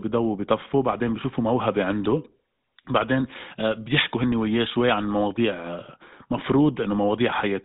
بيضووا بيطفوا بعدين بيشوفوا موهبه عنده بعدين آه، بيحكوا هني وياه شوي عن مواضيع آه، مفروض انه مواضيع حياتيه